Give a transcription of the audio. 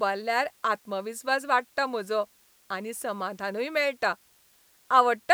उबारल्यार आत्मविस्वास वाडटा म्हजो आनी समाधानूय मेळटा. आवडटा